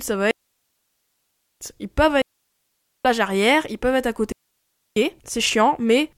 ça va fait. Ils peuvent être plage arrière, ils peuvent être à côté c'est chiant, mais